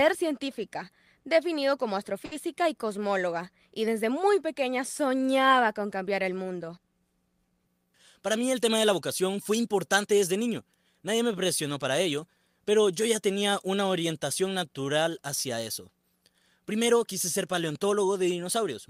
ser científica, definido como astrofísica y cosmóloga, y desde muy pequeña soñaba con cambiar el mundo. Para mí el tema de la vocación fue importante desde niño. Nadie me presionó para ello, pero yo ya tenía una orientación natural hacia eso. Primero quise ser paleontólogo de dinosaurios,